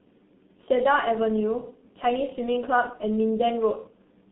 Cedar Avenue Chinese Swimming Club and Minden Road